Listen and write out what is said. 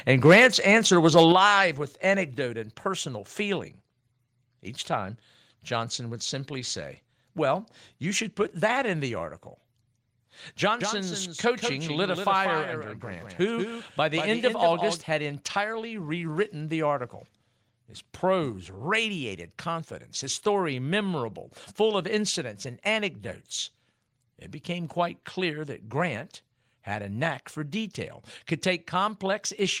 and Grant's answer was alive with anecdote and personal feeling. Each time, Johnson would simply say, Well, you should put that in the article. Johnson's coaching lit a fire under Grant, who, by the end of August, had entirely rewritten the article. His prose radiated confidence, his story memorable, full of incidents and anecdotes it became quite clear that Grant had a knack for detail, could take complex